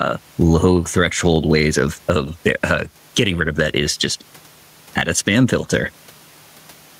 low threshold ways of of uh, getting rid of that is just add a spam filter.